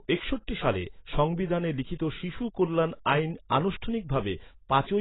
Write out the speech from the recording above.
একষট্টি সালে সংবিধানে লিখিত শিশু কল্যাণ আইন আনুষ্ঠানিকভাবে পাঁচই